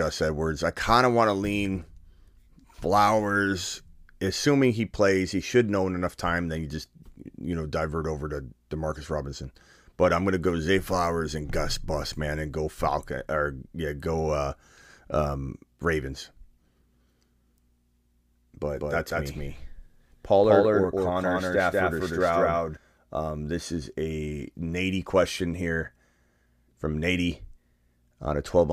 Gus Edwards. I kind of want to lean Flowers. Assuming he plays, he should know in enough time. Then you just, you know, divert over to Demarcus Robinson. But I'm gonna go Zay Flowers and Gus Bus, man, and go Falcon or yeah, go uh, um, Ravens. But that's me. Pollard or Connor, Stafford or Stroud. Um, this is a Nady question here from Nady on a 12